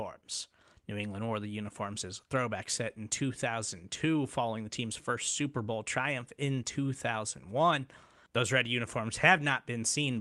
New England wore the uniforms as a throwback set in 2002, following the team's first Super Bowl triumph in 2001. Those red uniforms have not been seen